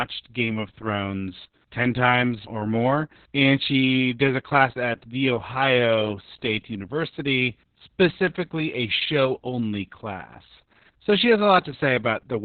watched Game of Thrones 10 times or more, and she does a class at The Ohio State University, specifically a show only class. So she has a lot to say about the